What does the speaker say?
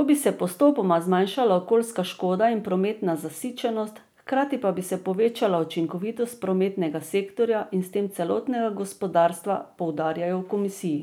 bi se postopoma zmanjšali okoljska škoda in prometna zasičenost, hkrati pa bi se povečala učinkovitost prometnega sektorja in s tem celotnega gospodarstva, poudarjajo v komisiji.